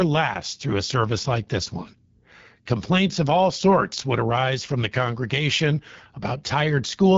last through a service like this one. Complaints of all sorts would arise from the congregation about tired school